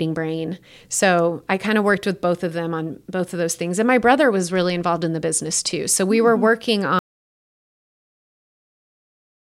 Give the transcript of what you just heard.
brain. So I kind of worked with both of them on both of those things. And my brother was really involved in the business too. So we were mm-hmm. working on